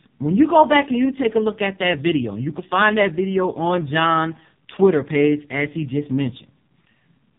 when you go back and you take a look at that video, you can find that video on John Twitter page, as he just mentioned.